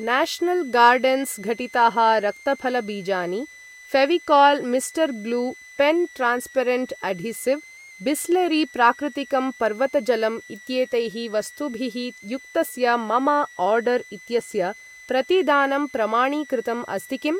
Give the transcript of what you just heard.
National gardens घटिताः रक्तफलबीजानि, Fevicol mister glue pen transparent adhesive, Bisleri प्राकृतिकं पर्वतजलम् इत्येतैः वस्तुभिः युक्तस्य मम आर्डर् इत्यस्य प्रतिदानं प्रमाणीकृतम् अस्ति किम्?